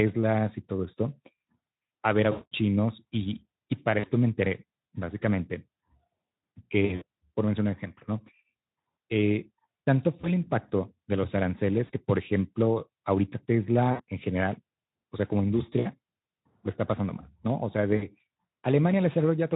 Teslas y todo esto, a ver chinos y, y para esto me enteré, básicamente, que, por mencionar un ejemplo, ¿no? Eh, tanto fue impacto de los aranceles que, por ejemplo, ahorita Tesla en general, o sea, como industria, lo está pasando mal, ¿no? O sea, de Alemania le cerró ya